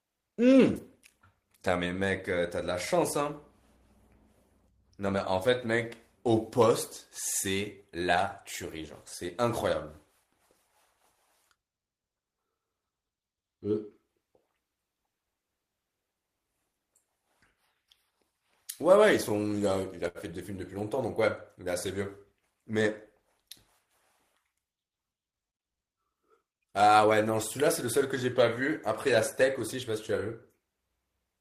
Hum Putain, mais mec, euh, t'as de la chance, hein. Non, mais en fait, mec, Au Poste, c'est la tuerie, genre. C'est incroyable. Euh, Ouais, ouais, ils sont, il, a, il a fait des films depuis longtemps, donc ouais, il est assez vieux. Mais Ah ouais, non, celui-là, c'est le seul que j'ai pas vu. Après, il y a Steak aussi, je sais pas si tu as vu.